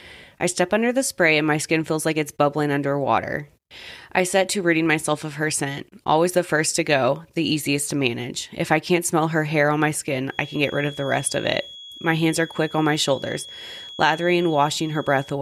I step under the spray and my skin feels like it's bubbling underwater. I set to ridding myself of her scent, always the first to go, the easiest to manage. If I can't smell her hair on my skin, I can get rid of the rest of it. My hands are quick on my shoulders, lathering and washing her breath